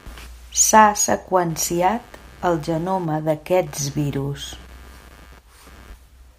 S'ha seqüenciat el genoma d'aquests virus.